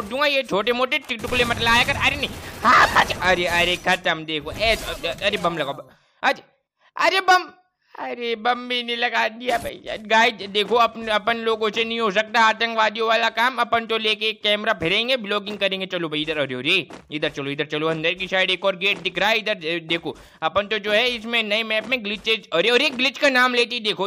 दूंगा ये छोटे मोटे टिकटुकले मत लाया कर अरे नहीं हाँ अरे अरे खत्म देखो अरे बम लगाओ अरे अरे बम अरे बम भी नहीं लगा दिया भैया गाय देखो अपन अपन लोगों से नहीं हो सकता आतंकवादियों वाला काम अपन तो लेके एक कैमरा फिरेंगे ब्लॉगिंग करेंगे चलो भाई इधर अरे अरे इधर चलो इधर चलो अंदर की साइड एक और गेट दिख रहा है इधर देखो अपन तो जो है इसमें नए मैप में ग्लिचेज अरे अरे ग्लिच का नाम लेती देखो